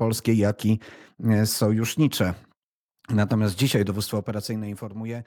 polskie, jak i sojusznicze. Natomiast dzisiaj dowództwo operacyjne informuje,